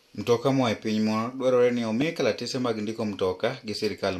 Mtoka moa e piny moro dwarore ni omii kalatese mag ndiko mtoka gi sirkal